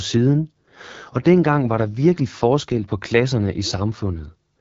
siden, og dengang var der virkelig forskel på klasserne i samfundet.